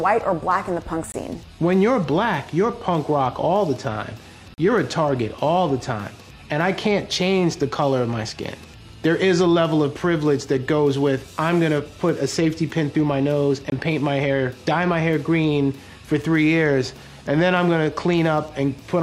white or black in the punk scene. When you're black, you're punk rock all the time. You're a target all the time. And I can't change the color of my skin. There is a level of privilege that goes with I'm gonna put a safety pin through my nose and paint my hair, dye my hair green, for three years, and then I'm gonna clean up and put